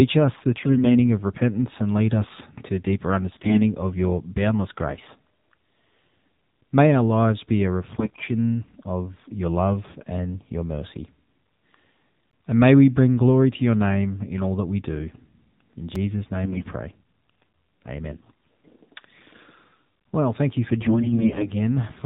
Teach us the true meaning of repentance and lead us to a deeper understanding of your boundless grace. May our lives be a reflection of your love and your mercy. And may we bring glory to your name in all that we do. In Jesus' name we pray. Amen. Well, thank you for joining me again for